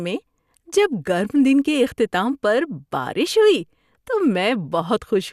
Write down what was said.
میں جب گرم دن کے اختتام پر بارش ہوئی تو میں بہت خوش